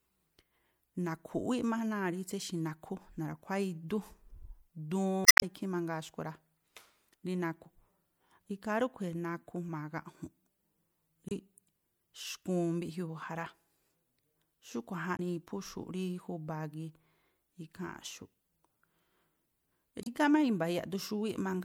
na̱khu̱ꞌwíꞌ má náa̱ rí tséxi̱ nakhú, na̱ra̱khuáá idú, duun ikhí mangaa xkui̱ rá, rí nakhu. Ikhaa rúꞌkhui̱ nakhu jma̱a gaꞌju̱nꞌ, xúwíꞌ xkuun" mbiꞌjiuu ja rá. Xúꞌkhui̱ jaꞌnii iphú xu̱ꞌ rí júba̱a gii̱ ikháa̱nꞌxu̱ꞌ. Rígá má i̱mba̱ yaꞌduxúwíꞌ mangaa